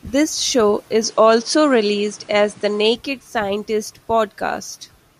This show is also released as the Naked Scientists Podcast.